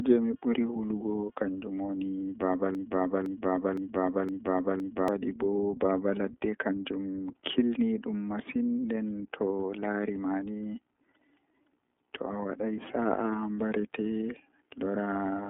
gimiiji jooni ngam jotta on jamanu am nden gimi man midon faama ko be watta bedon wiya haa maajum masin amma gimiiji amma gimiiji boima ko saali-saali kanjum buran welugo ndotti en be himbeeji naane-naane